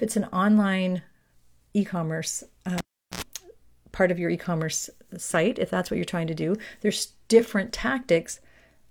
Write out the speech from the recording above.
it's an online e commerce um, part of your e commerce site, if that's what you're trying to do, there's different tactics